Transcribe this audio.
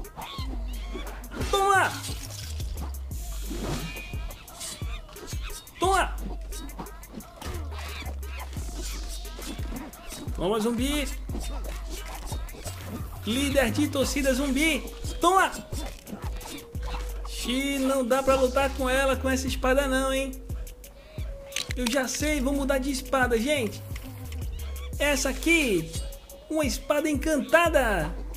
Toma! Toma! Toma, zumbi! Líder de torcida zumbi! Toma! Xiii, não dá pra lutar com ela com essa espada não, hein? Eu já sei, vou mudar de espada, gente. Essa aqui, uma espada encantada.